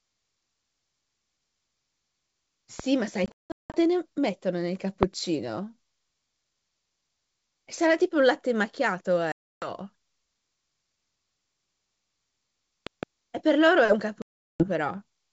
Sì, ma sai quanto latte ne mettono nel cappuccino? Sarà tipo un latte macchiato, ecco. E per loro è un cappuccino, però.